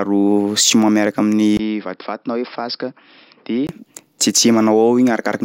ciment miaraka amin'ny vatovato na hoe fasika de tsetsemanao ao igny arakarak'le